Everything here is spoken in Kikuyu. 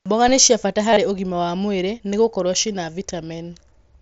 Mboga nĩ cia bata harĩ ũgima wa mwĩrĩ nĩ gũkorwo cina vitamini.